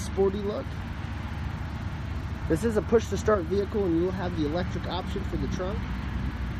sporty look. This is a push to start vehicle and you'll have the electric option for the trunk.